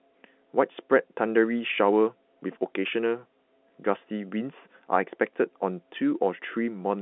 widespread thundery showers with occasional gusty winds are expected on two or three mornings